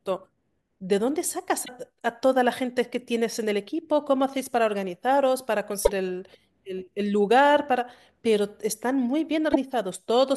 ¿de dónde sacas a, a toda la gente que tienes en el equipo? ¿Cómo hacéis para organizaros, para conseguir el, el- el lugar? Para... Pero están muy bien organizados. Todos